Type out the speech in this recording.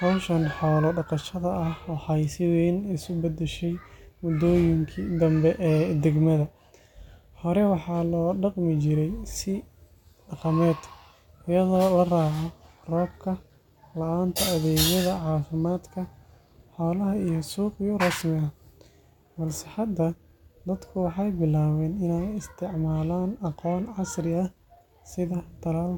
Hawshan xoolo-dhaqashada ah waxay si weyn isu beddeshay muddooyinkii dambe ee degmada. Hore waxaa loo dhaqmi jiray si dhaqameed, iyadoo la raaco roobka, la’aanta adeegyada caafimaadka xoolaha iyo suuqyo rasmi ah. Balse hadda dadku waxay bilaabeen in ay isticmaalaan aqoon casri ah sida talaalka,